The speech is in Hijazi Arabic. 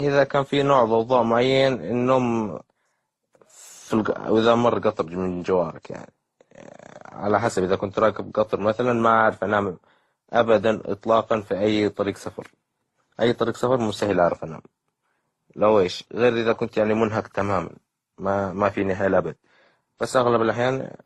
اذا كان في نوع ظوظاء معين النوم في الج- إذا مر قطر من جوارك يعني، على حسب إذا كنت راكب قطر مثلًا ما أعرف أنام أبدًا إطلاقًا في أي طريق سفر، أي طريق سفر مستحيل أعرف أنام، لويش، غير إذا كنت يعني منهك تمامًا، ما ما فيني حيل أبدًا بس أغلب الأحيان